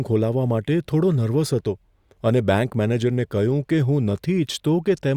ખોલાવવા માટે થોડો નર્વસ હતો અને બેંક મેનેજરને કહ્યું કે હું નથી ઈચ્છતો કે